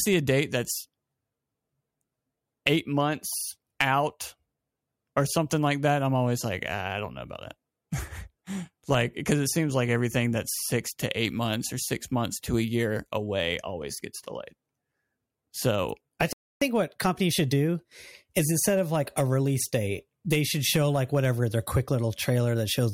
see a date that's eight months out or something like that, I'm always like, ah, I don't know about that. like because it seems like everything that's six to eight months or six months to a year away always gets delayed. So I think what companies should do is instead of like a release date, they should show like whatever their quick little trailer that shows